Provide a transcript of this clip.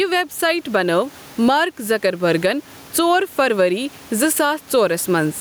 Web site بَنٲو Mark زَکَربَرگن ژور فَروری زٕساس ژورس مَنٛز۔